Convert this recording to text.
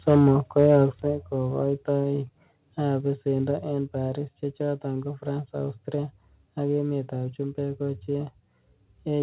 somok, koyokse kokoitoik ab besendo en Paris, chechoton ko France, Austria ak emetab chumbek ko che